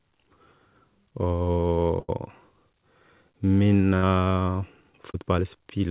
Og min